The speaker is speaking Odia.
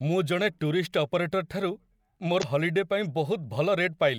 ମୁଁ ଜଣେ ଟୁରିଷ୍ଟ ଅପରେଟର ଠାରୁ ମୋର ହଲିଡେ ପାଇଁ ବହୁତ ଭଲ ରେଟ୍ ପାଇଲି।